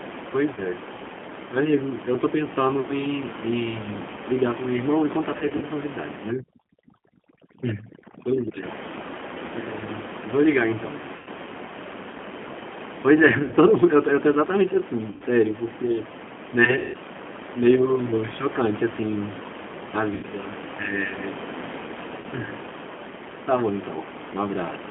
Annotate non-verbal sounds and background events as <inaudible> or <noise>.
pois é. Amigo, eu tô pensando em, em ligar pro meu irmão e contar pra ele as novidades, né? Pois é. É, Vou ligar então. Pois é, <laughs> todo mundo. Eu tô, eu tô exatamente assim, sério, porque, né? Meio chocante, assim, a vida. É, Tá bom, então. Um abraço.